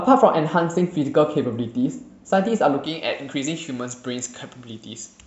apart from enhancing physical capabilities scientists are looking at increasing human's brain capabilities